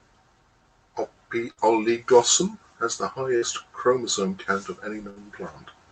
"Ophioglossum" has the highest chromosome counts of any known plant.